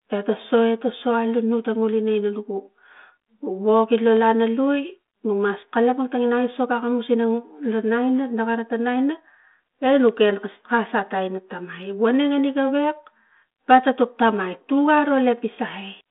eh taso eh taso alu nu tang ngulina nuk wili lo lana liu nuk kalapang pigis eh taso eh taso alu nu tang ngulina nuk wili lo lana liu nuk kalapang akanus ina nakara ta naina enuk nuk kaskas ta ina tamai woneng gavek pata tuk tamai tuk avo lapisai.